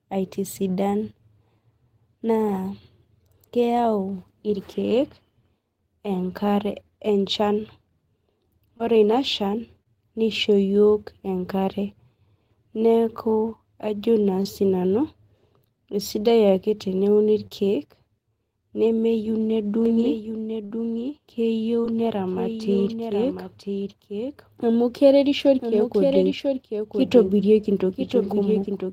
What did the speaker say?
aitisidan, naa keyau irkieek enchan ore in na shan nisho yiook enkare, neeku ajo naa sinanu esidai ake teneuni irkieek nemeyieu nedungi, keyieu neramati irkieek amu keretisho irkieek oleng, kitobirieki intokitin kumok,